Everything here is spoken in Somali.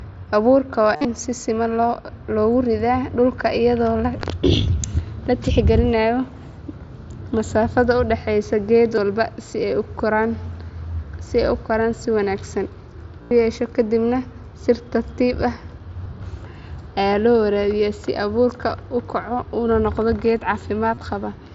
Abuurka waa in si siman loogu ridaa dhulka iyadoo la tixgelinayo masaafada u dhaxaysa geed walba si uu koritaan wanaagsan yeesho kadibna si tartiib ah ayaa loo waraabiyaa si abuurku u kaco una noqdo geed caafimaad qaba.